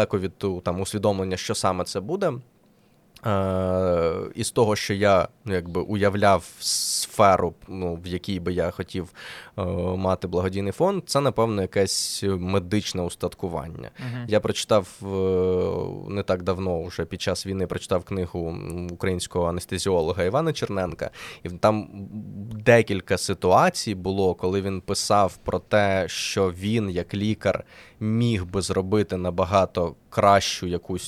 від там усвідомлення, що саме це буде. Е, із того, що я ну, якби уявляв сферу, ну в якій би я хотів Е, мати благодійний фонд, це, напевно, якесь медичне устаткування. Uh-huh. Я прочитав е, не так давно, вже під час війни прочитав книгу українського анестезіолога Івана Черненка, і там декілька ситуацій було, коли він писав про те, що він, як лікар, міг би зробити набагато кращу якусь